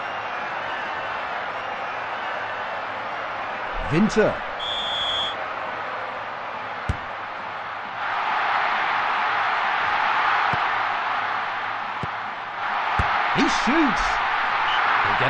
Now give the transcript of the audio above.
Vinter